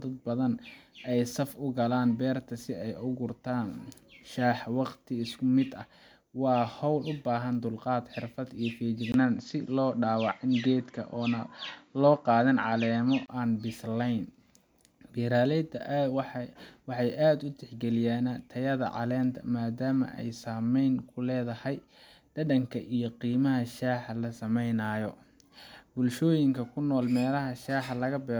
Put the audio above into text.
dad badan ay saf u galaan beerta si ay u gurtaan shaaha waqti isku mid ah. Waa hawl u baahan dulqaad, xirfad iyo feejignaan si aan loo dhaawicin geedka ama aan loo qaadin caleemo aan bislaan. Beeraleyda waxay aad u tixgeliyaan tayada caleenta, maadaama ay saameyn ku leedahay dhadhanka iyo qiimaha shaaha la sameynayo. Bulshooyinka ku nool meelaha shaaha laga